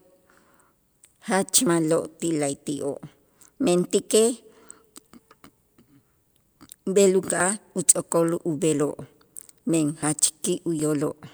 jach ma'lo' ti la'ayti'oo', mentäkej b'el uka'aj utz'o'kol ub'eloo', men jach ki' uyooloo'